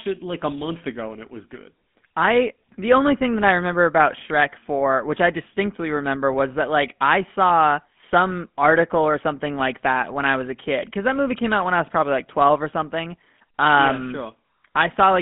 it like a month ago and it was good. I the only thing that I remember about Shrek 4, which I distinctly remember, was that like I saw some article or something like that when I was a kid because that movie came out when I was probably like twelve or something. Um, yeah, sure. I saw like